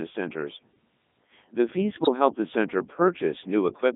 centers. The fees will help the center purchase new equipment.